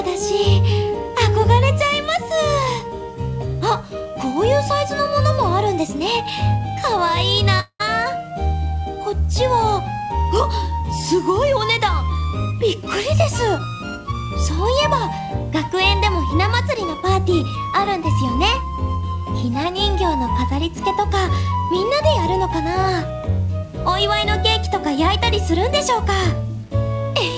だし憧れちゃいますあこういうサイズのものもあるんですねかわいいなこっちはあすごいお値段びっくりですそういえば学園でもひな祭りのパーティーあるんですよねひな人形の飾り付けとかみんなでやるのかなお祝いのケーキとか焼いたりするんでしょうかえへ